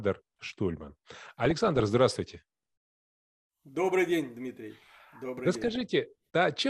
Штульман. Александр, здравствуйте. Добрый день, Дмитрий. Добрый Расскажите, день. Да, чем